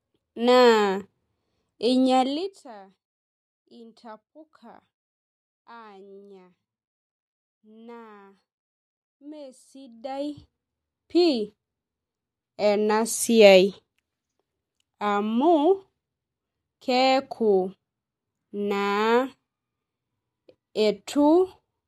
Naa einyalita imtapuka anya. Naa mesidai pii ena siai amuu keeku naa eitu